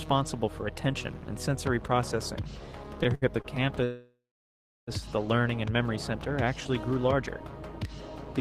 responsible for attention and sensory processing. Their hippocampus, the learning and memory center, actually grew larger.